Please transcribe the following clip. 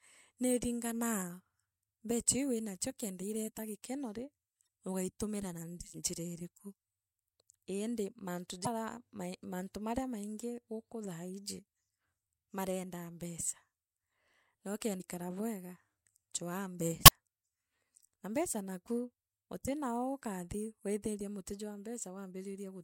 niiringanaa mbecha iu winachio kenda ireeta gikeno rii ugaitumira na nd njira iriku indi mantu ja ma mantu maria maingi guku thaiji marienda mbech. a nookenda gwikara bwiga chwaa mbeca, na mbeca raku gutiroo ukathii wiithiria muti jwa mbecha wambiriria